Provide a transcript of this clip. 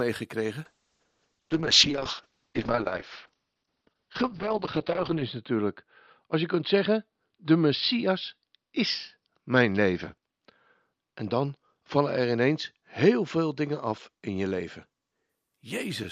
meegekregen: De Messias is mijn lijf. Geweldige getuigenis natuurlijk. Als je kunt zeggen: De Messias is mijn leven. En dan vallen er ineens heel veel dingen af in je leven. Jezus